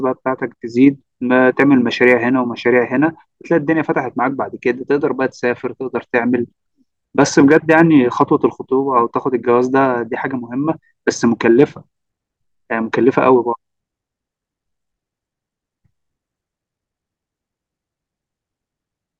بقى بتاعتك تزيد ما تعمل مشاريع هنا ومشاريع هنا بتلاقي الدنيا فتحت معاك بعد كده تقدر بقى تسافر تقدر تعمل بس بجد يعني خطوة الخطوبة أو تاخد الجواز ده دي حاجة مهمة بس مكلفة يعني مكلفة قوي برضه